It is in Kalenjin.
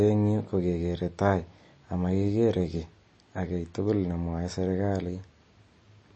ing yu ko kere tai amakere ki agei togol nemewae serikalit.